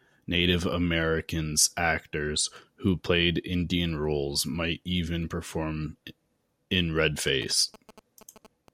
Native Americans actors who played Indian roles might even perform in redface.